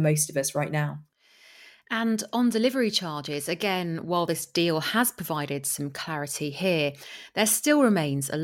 most of us right now. And on delivery charges, again, while this deal has provided some clarity here, there still remains a